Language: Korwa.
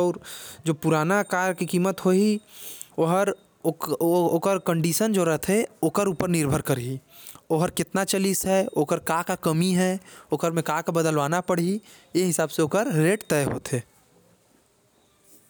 लेहत हस।